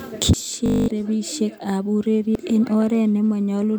Kipoisye rapisyek ap ureryet en oret ne manyolunot